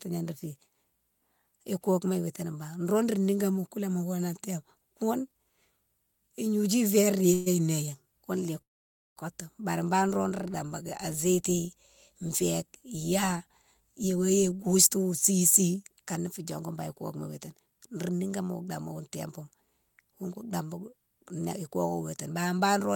gna nro férine i kokouma witine banne, nro ro nigoma kouléma younou tempo younne ignodiou verdi yéyi né an younné kotou bari banne nro ro dambake, agéti, féke ya yého yé gostou, sisi kane fé diogou banne koko witi, nro nigoma wou dambou younne tempo younne, younne dambou ikoke wo witine, bari banne nro